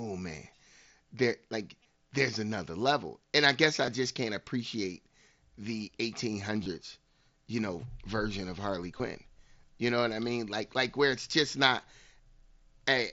oh man there like there's another level and i guess i just can't appreciate the 1800s you know version of harley quinn you know what i mean like like where it's just not a, eh,